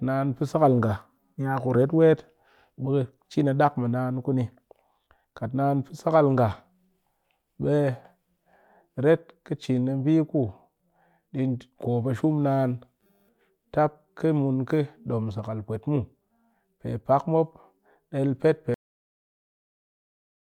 naan pɨ sakal nga naku ret wet be ka cin mɨ naan kuni naan pɨ sakal nga be ret ka cin bi ku di kwop a shum naan tap ki mun kɨ dom sakal pwet muw, pe pak mop del pit pe